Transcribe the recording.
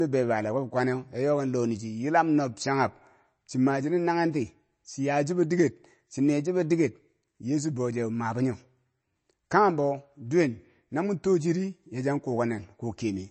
yembalubo buro kebi kwanew yayoken lohni yilam nob chaab cimachinen naghenti ciyacibo diket chine chibo diket yeechu bouche mabo nyo kanghe bo duwen namo to chiri yachin kukennen kuu keme